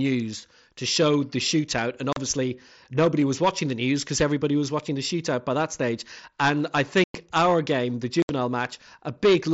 news to show the shootout. And obviously, nobody was watching the news because everybody was watching the shootout by that stage. And I think our game, the juvenile match, a big